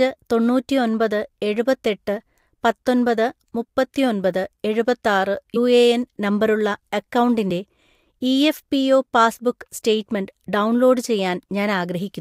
തൊണ്ണൂറ്റി ഒൻപത് എഴുപത്തെട്ട് പത്തൊൻപത് മുപ്പത്തി ഒൻപത് എഴുപത്താറ് യു എ എൻ നമ്പറുള്ള അക്കൗണ്ടിൻ്റെ E A F P O passbook statement download ചെയ്യാൻ ഞാൻ ആഗ്രഹിക്കുന്നു.